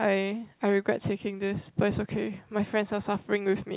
I I regret taking this but it's okay my friends are suffering with